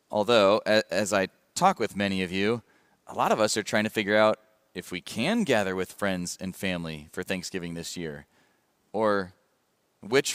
Although, as I talk with many of you, a lot of us are trying to figure out if we can gather with friends and family for Thanksgiving this year, or which